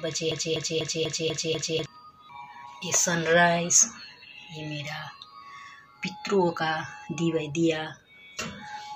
बजे ये सनराइज ये मेरा पितरों का दीवा दिया